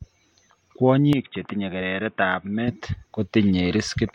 Kwonyik chetinye kereret ab met kotinye riskit